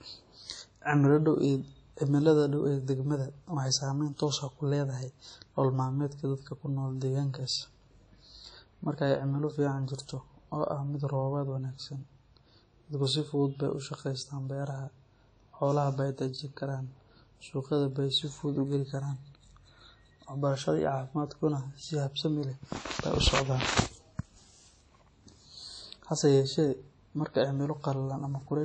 Cimilada dhow ee degmada waxay saameyn toos ah ku leedahay nolol maalmeedka dadka ku nool deegaankaas. Marka ay cimilo fiican jirto oo ah mid roobaad wanaagsan leh, dadku si fudud bay ugu shaqeystaan beeraha, xoolaha bay daajin karaan, suuqyada bay si fudud u geli karaan, waxbarashada iyo caafimaadkuna si habsami leh bay u socdaan. Hase yeeshee, marka cimilo qallalan ama kulayl